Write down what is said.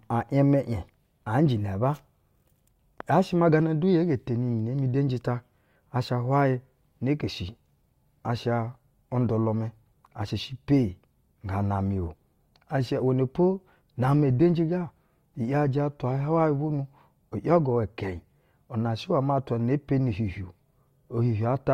a imɛ iƞ aa njɛ inɛɛ aba. Yaa shɛ gana du yee ge teni nu-udenji mu ta, asha hwayɛ nekeshi asha ndulumɛ. Asha shɛ pe nga namɛ o. A sha, iwɛnɛ po, na-amɛ edenji ga, i’yijɛ atwa ya hwayɛ bwonu ‘ya gawa ikɛnyɛ. Una shɛ iwɛ maa atwa ee peni uhiuhiu, ohiohiu ata,